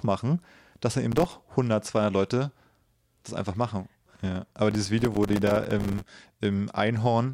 machen, dass dann eben doch 100, 200 Leute das einfach machen. Ja, aber dieses Video, wo die da im, im Einhorn-Floaty